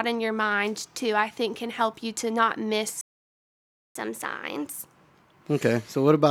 your mind too, I think, can help you to not miss some signs. Okay. So, what about